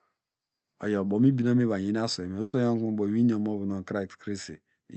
Oyo bonu mibinen okunu mevonyen asweime iso onyonkumeubo inwini omoru now krays krese